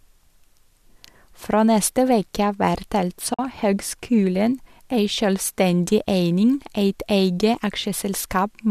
Frå neste veke av vert altså høgskulen ei sjølvstendig eining, eit eige aksjeselskap